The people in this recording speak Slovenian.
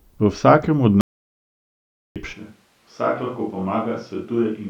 V vsakem od najlepše, vsak lahko pomaga, svetuje in